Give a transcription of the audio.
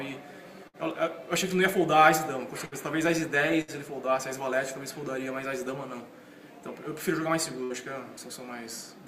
E eu, eu achei que não ia foldar Ais Dama, com certeza. Talvez as 10 ele foldasse, as Valete talvez foldaria, mas as Dama não. Então eu prefiro jogar mais seguro, acho que é a solução mais